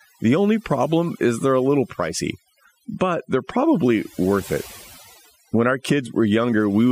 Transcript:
The only problem is they're a little pricey, but they're probably worth it. When our kids were younger, we